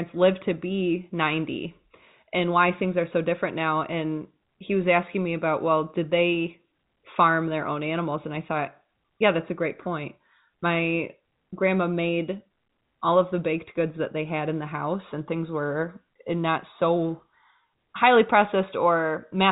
lived to be 90 and why things are so different now. And he was asking me about, well, did they farm their own animals? And I thought, yeah, that's a great point. My grandma made all of the baked goods that they had in the house, and things were not so highly processed or mass